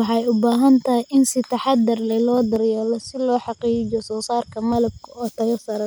waxay u baahan tahay in si taxadar leh loo daryeelo si loo xaqiijiyo soosaarka malabka oo tayo sare